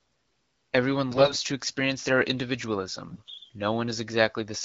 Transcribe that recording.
Everyone loves to experience their individualism. No one is exactly the